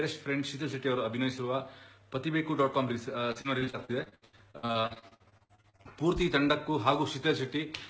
dearest friend Sheetal Shetty ಅವರು ಅಭಿನಯಿಸುವ Pathibeku dot com cinema release ಆಗ್ತಿದೆ ಪೂರ್ತಿ ತಂಡಕ್ಕೂ ಹಾಗೂ ಶೀತಲ್ ಶೆಟ್ಟಿ